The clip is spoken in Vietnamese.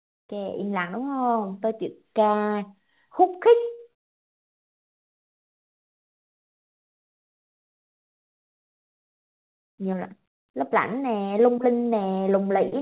ok im lặng đúng không tôi chữ k khúc khích nhiều lắm lấp lánh nè lung linh nè lùng lĩ